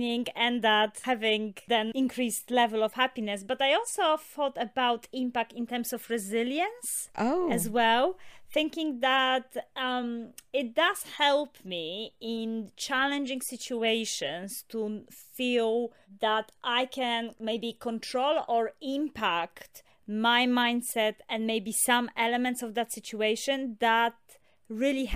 and that having then increased level of happiness, but I also thought about impact in terms of resilience oh. as well, thinking that um, it does help me in challenging situations to feel that I can maybe control or impact my mindset and maybe some elements of that situation that really